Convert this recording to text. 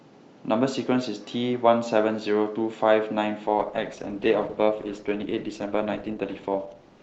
Number sequence IS T one seven Zero two five nine four X and Date of birth IS twenty eight December nineteen thirty four